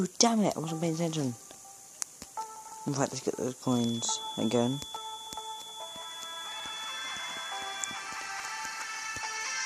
Damn it, I wasn't paying attention. In fact, let's get those coins again.